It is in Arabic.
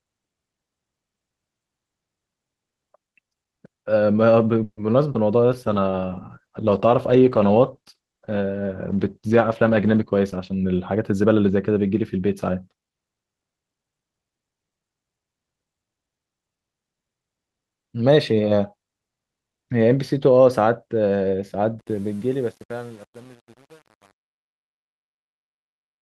أه، ما- بمناسبة الموضوع لسه انا لو تعرف اي قنوات أه، بتذيع افلام اجنبي كويسة عشان الحاجات الزبالة اللي زي كده بتجيلي في البيت ساعات ماشي هي ام بي سي 2 اه ساعات آه، ساعات بتجيلي بس فعلا الافلام مش جديده وبعدين بحسها متكرره اللي هو